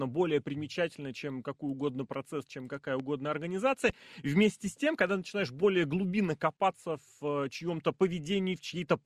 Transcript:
более примечательно, чем какой угодно процесс, чем какая угодно организация. Вместе с тем, когда начинаешь более глубинно копаться в э, чьем-то поведении, в чьей-то